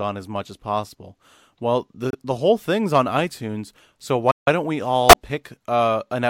as much as possible. Well, the the whole thing's on iTunes, so why don't we all pick uh, an